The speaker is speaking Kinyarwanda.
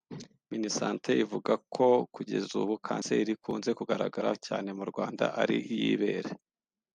Minisante ivuga ko kugeza ubu kanseri ikunze kugaragara cyane mu Rwanda ari iy’ibere